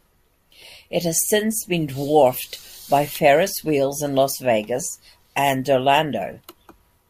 It has since been dwarfed by Ferris wheels in Las Vegas and Orlando.